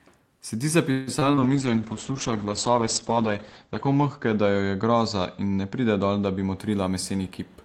Sedi za pisalno mizo in posluša glasove spodaj, tako mehke, da jo je groza, in ne pride dol, da bi motrila meseni kip.